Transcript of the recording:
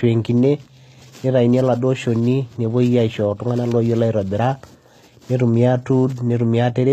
enkine nitayuni olchonii nishorii ilntunganak looyioloo aaitobira nitumii aatirip